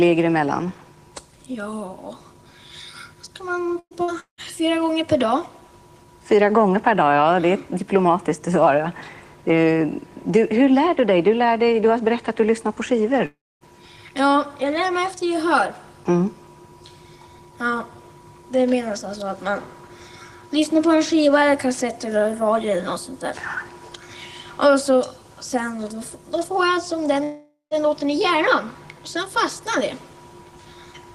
kollegor emellan. Ja, ska man tippa fyra gånger per dag. Fyra gånger per dag, ja. Det är ett diplomatiskt svar. Eh, du, hur lär du dig? du lär dig? Du har berättat att du lyssnar på skivor. Ja, jag lär mig efter gehör. Mm. Ja, det menas alltså att man lyssnar på en skiva eller kassett eller radio eller något sånt där. Och så sen då, då får jag som den, den låten i hjärnan. Och sen fastnar det.